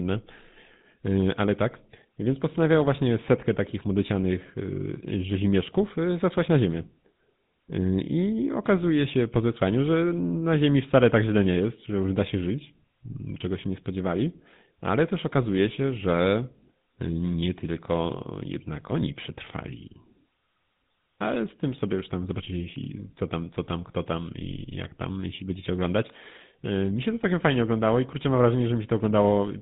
cenne. E, ale tak. Więc postanawiał właśnie setkę takich młodocianych e, rzezimieszków e, zasłać na ziemię. I okazuje się po zesłaniu, że na ziemi wcale tak źle nie jest, że już da się żyć, czego się nie spodziewali, ale też okazuje się, że nie tylko jednak oni przetrwali. Ale z tym sobie już tam zobaczycie, co tam, co tam, kto tam i jak tam, jeśli będziecie oglądać. Y, mi się to całkiem fajnie oglądało i kurczę, mam wrażenie, że mi się to oglądało.